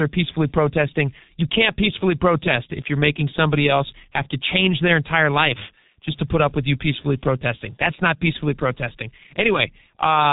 they're peacefully protesting. You can't peacefully protest if you're making somebody else have to change their entire life just to put up with you peacefully protesting. That's not peacefully protesting. Anyway, uh,